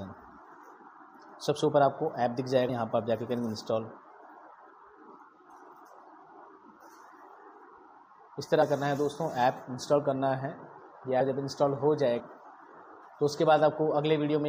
सबसे ऊपर आपको ऐप दिख जाएगा यहाँ पर आप जाके करेंगे इंस्टॉल इस तरह करना है दोस्तों ऐप इंस्टॉल करना है ये जब इंस्टॉल हो जाएगा तो उसके बाद आपको अगले वीडियो में